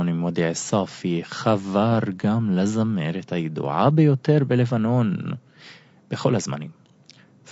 עם מודי א-סאפי, חבר גם לזמרת הידועה ביותר בלבנון בכל הזמנים,